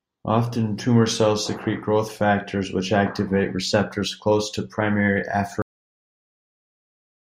Often tumor cells secrete growth factors which activate receptors close to primary afferent